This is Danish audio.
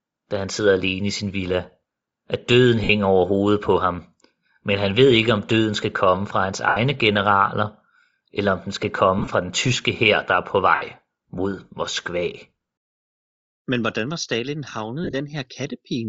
da han sidder alene i sin villa, at døden hænger over hovedet på ham, men han ved ikke, om døden skal komme fra hans egne generaler, eller om den skal komme fra den tyske hær, der er på vej mod Moskva. Men hvordan var Stalin havnet i den her kattepine?